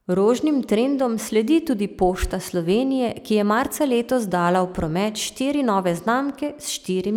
Rožnim trendom sledi tudi Pošta Slovenije, ki je marca letos dala v promet štiri nove znamke s štirimi